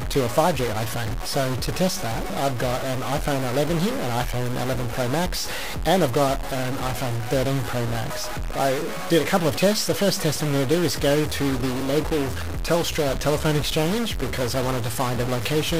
to a 5G iPhone. So to test that, I've got an iPhone 11 here, an iPhone 11 Pro Max, and I've got an iPhone 13 Pro Max. I did a couple of tests. The first test I'm going to do is go to the local Telstra telephone exchange because I wanted to find a location